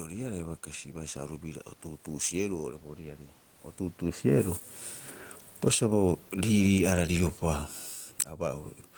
a bai kasiba sa oru biraa o tuutuusi'eruu oo'ore boriari. O tuutuusi'eruu o sa bo riirii'ara riopa aba'oe